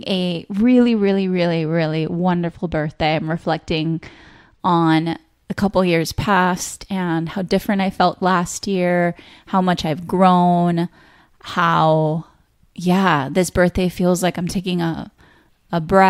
a really, really, really, really wonderful birthday. I'm reflecting on a couple years past and how different I felt last year, how much I've grown, how, yeah, this birthday feels like I'm taking a, a breath